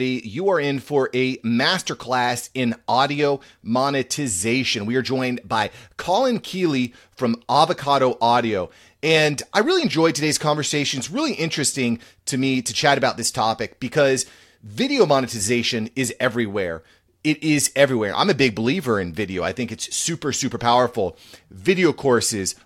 ready. You are in for a masterclass in audio monetization. We are joined by Colin Keeley from Avocado Audio. And I really enjoyed today's conversation. It's really interesting to me to chat about this topic because video monetization is everywhere it is everywhere. I'm a big believer in video. I think it's super, super powerful. Video courses,